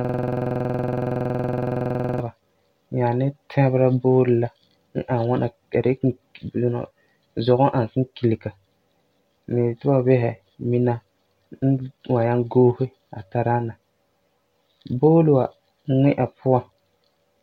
taaba, nyaa ni tɛbera boole la n ani ŋwana a de la zugɔ n ani kinkilega, ni yeti ba bisɛ mina n wan nyaŋɛ goose a tadaana. Boole wa ŋmi'a puan,